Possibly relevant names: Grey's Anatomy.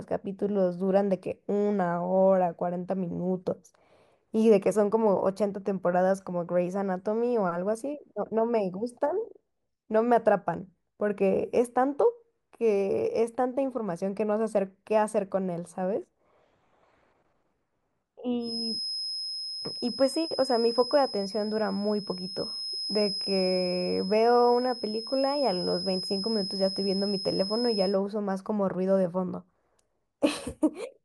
capítulos duran de que una hora, 40 minutos y de que son como 80 temporadas como Grey's Anatomy o algo así. No, no me gustan, no me atrapan, porque es tanto que es tanta información que no sé hacer qué hacer con él, ¿sabes? Y Y pues sí, o sea, mi foco de atención dura muy poquito. De que veo una película y a los 25 minutos ya estoy viendo mi teléfono y ya lo uso más como ruido de fondo.